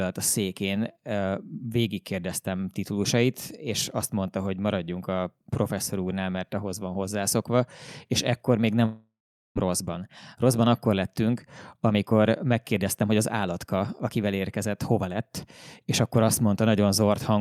a székén, végigkérdeztem titulusait, és azt mondta, hogy maradjunk a professzor úrnál, mert ahhoz van hozzászokva, és ekkor még nem rosszban. Rosszban akkor lettünk, amikor megkérdeztem, hogy az állatka, akivel érkezett, hova lett, és akkor azt mondta nagyon zord